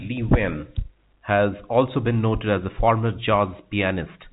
Leeuwen has also been noted as a former jazz pianist.